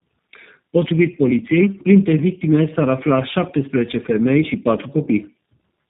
Potrivit poliției, printre victime sar afla șaptesprezece femei și patru copii.